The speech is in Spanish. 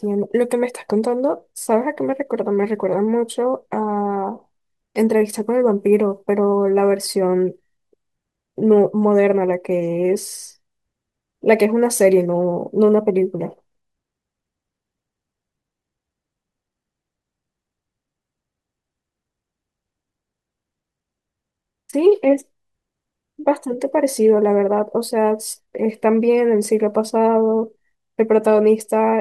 Lo que me estás contando, ¿sabes a qué me recuerda? Me recuerda mucho a Entrevista con el vampiro, pero la versión no moderna, la que es, la que es una serie, no, no una película. Sí, es Bastante parecido, la verdad. O sea, es- están bien en el siglo pasado. El protagonista,